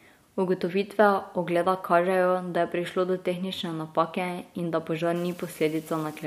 Ugotovitve ogleda kažejo, da je prišlo do tehnične napake in da požar ni posledica